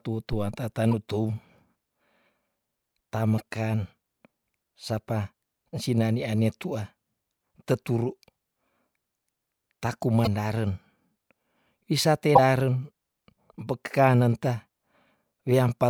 tu tuanta- tanutou, tamekan sapa ensinani ane tua teturu takuman daren wisate daren beka nanta weam pa